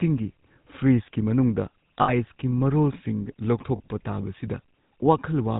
ꯈꯨꯗꯤꯡꯒꯤ ꯐ꯭ꯔꯤꯖꯀꯤ ꯃꯅꯨꯡꯗ ꯑꯥꯏꯁꯀꯤ ꯃꯔꯣꯜꯁꯤꯡ ꯂꯧꯊꯣꯛꯄ ꯇꯥꯕꯁꯤꯗ ꯋꯥꯈꯜ ꯋꯥꯕ